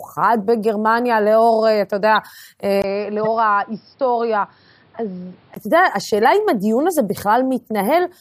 במיוחד בגרמניה, לאור, אה, אתה יודע, לאור ההיסטוריה, אז אתה יודע, השאלה אם הדיון הזה בכלל מתנהל,